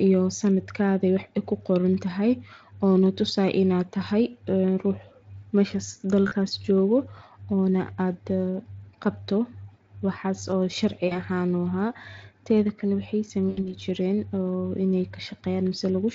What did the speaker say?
iyo sanatka wax ay kiqoronthay oo natusaya inaytahay ruux meshasi dalkasi jokoh Oona aa Qabtoh waxasi sharci aahn tethakali waxaysameyni Jiren